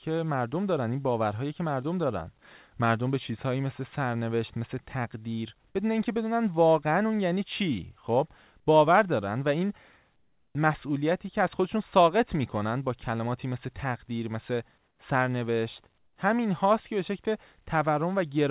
که مردم دارن این باورهایی که مردم دارن مردم به چیزهایی مثل سرنوشت مثل تقدیر بدون اینکه بدونن واقعا اون یعنی چی خب باور دارن و این مسئولیتی که از خودشون ساقط میکنن با کلماتی مثل تقدیر مثل سرنوشت همین هاست که به شکل تورم و